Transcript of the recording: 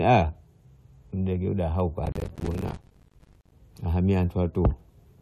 aaa mdege huda haupa dauka bwana, haamia hatu hatu